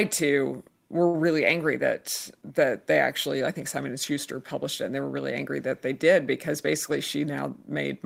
to were really angry that that they actually I think Simon and Schuster published it and they were really angry that they did because basically she now made